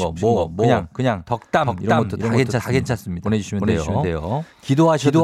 싶은 거뭐 그냥 덕담 이런 것도 다 괜찮습니다. 보내주시면 돼요.